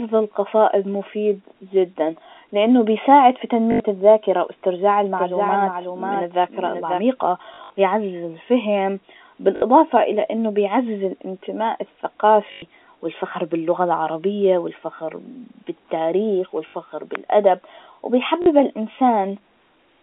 القصائد مفيد جدا, لأنه بيساعد في تنمية الذاكرة, واسترجاع المعلومات, من الذاكرة العميقة, بيعزز الفهم, بالإضافة إلى إنه بيعزز الإنتماء الثقافي, والفخر باللغة العربية, وال,